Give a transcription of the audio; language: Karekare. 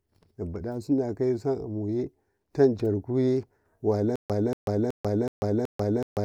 baɗasunaye sam amuye teyi charkuye walaka